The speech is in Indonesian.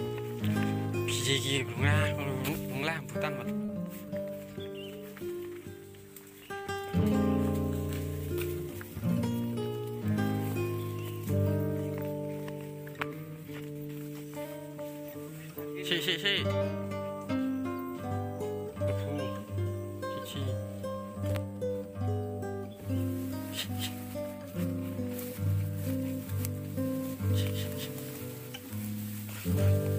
gì gì cũng ra cũng làm phụ tăng mà Sí, sí, sí.